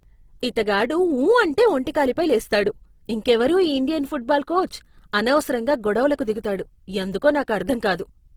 ఇతగాడు ఊ అంటే ఒంటి కాలుపై లేస్తాడు! ఇంకెవరూ, ఈ ఇండియన్ ఫుట్బాల్ కోచ్! అనవసరంగా గొడవలకు దిగుతాడు ఎందుకో నాకు అర్ధంకాదు.